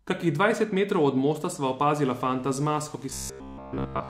Kakih dvajset metrov od mosta sva opazila fanta z masko, ki se je potapljal na dah.